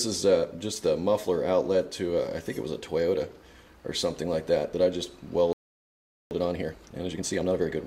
is uh, just the muffler outlet to, uh, I think it was a Toyota or something like that, that I just welded on here. And as you can see, I'm not a very good